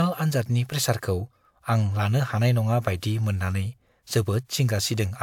आनजादनि प्रेसारखौ आं लानो हानाय नङा बायदि मोन्नानै जोबोद जिंगा सिदों